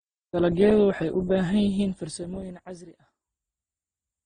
Dalagyadu waxay u baahan yihiin farsamooyin casri ah.